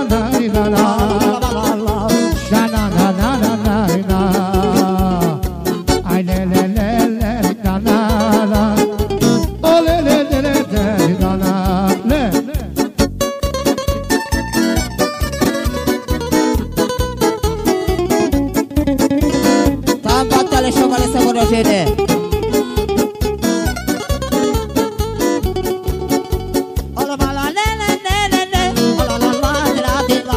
Tava, toalha, chama, lessa, morogene